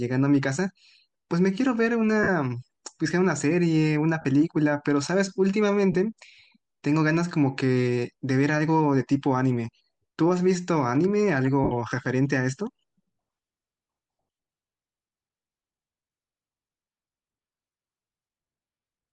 llegando a mi casa, pues me quiero ver una, pues que una serie, una película, pero sabes, últimamente tengo ganas como que de ver algo de tipo anime. ¿Tú has visto anime, algo referente a esto?